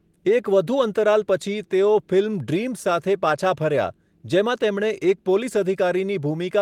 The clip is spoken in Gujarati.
એક વધુ અંતરાલ પછી, તેઓ ફિલ્મ ડ્રીમ્સ સાથે પાછા ફર્યા, જેમાં તેમણે એક પોલીસ અધિકારીની ભૂમિકા